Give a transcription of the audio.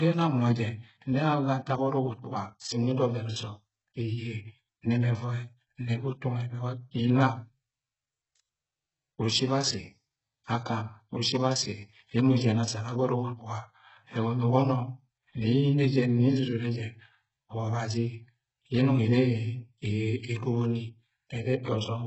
ue nam nwa jẹ nne a o! Ga niak ọrọk ukpuga sẹ nwa nda ọvẹn ọsọm! Eiye! Nẹ mẹ ẹvọi nna ege utu nwe. Inam uship asi, akam u ship asi. Emo jen asara ga ọrọk okpuga. Egọmọ egọnọ.